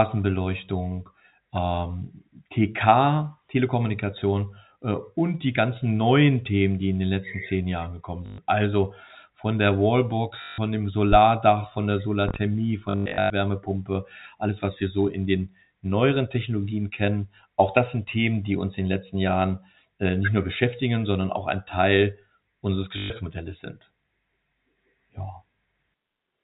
Straßenbeleuchtung, ähm, TK, Telekommunikation äh, und die ganzen neuen Themen, die in den letzten zehn Jahren gekommen sind. Also von der Wallbox, von dem Solardach, von der Solarthermie, von der Erdwärmepumpe, alles, was wir so in den neueren Technologien kennen. Auch das sind Themen, die uns in den letzten Jahren äh, nicht nur beschäftigen, sondern auch ein Teil unseres Geschäftsmodells sind. Ja.